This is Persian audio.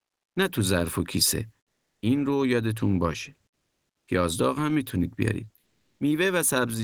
نه تو ظرف و کیسه. این رو یادتون باشه. پیازداغ هم میتونید بیارید. میوه و سبزیجات